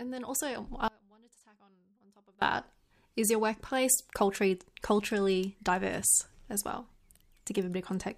And then also, I that is your workplace culturally culturally diverse as well, to give a bit of context